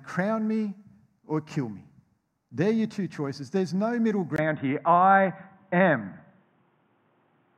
crown me or kill me. They're your two choices. There's no middle ground here. I am.